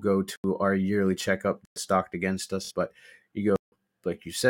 go to our yearly checkup, that's docked against us. But you go, like you said,